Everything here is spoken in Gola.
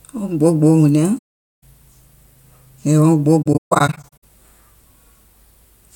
Wɔŋ gbou gbou hùniaŋ yèè wɔŋ gbou gbou kɔ̀àa.